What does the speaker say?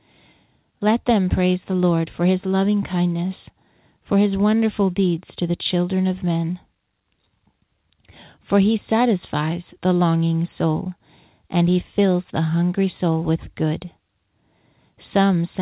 Let them praise the Lord for his loving kindness, for his wonderful deeds to the children of men. For he satisfies the longing soul, and he fills the hungry soul with good. Some sat